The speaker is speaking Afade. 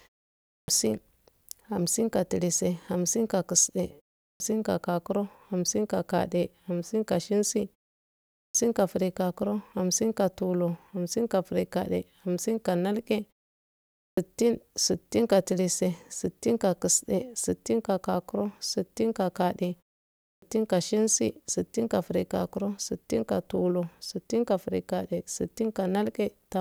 hamsin hamsin ka kalise hamsin kakakisde hamsin kakagakurokagade hamsin ka kashens hamsin ka kagrigokuro hamsin ka ka tulur hamsin ka girgade hamsinka nalge sittin sittinka kalise sittin kakisde sittin kagakurokagade sittin kashens sittin sittin kagrigokuro sittin ka tulur sittin girgade sittin nalge